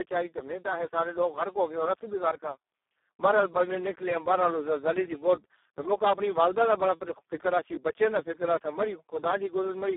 بھی چاہی تو میں تو سارے لوگ غریبوں کی رسی بھی کر کے برف میں نکلے برف جلی تھی بہت۔ تو میں اپنی مالدا سے بڑا فکر سے بچے نہ فکر سے۔ مری خدا دی قدرت مری